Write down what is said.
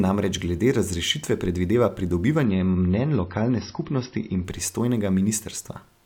namreč glede razrešitve predvideva pridobivanje mnenj lokalne skupnosti in pristojnega ministrstva.